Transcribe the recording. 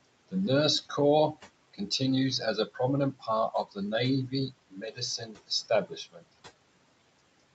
The Nurse Corps continues as a prominent part of the Navy Medicine establishment.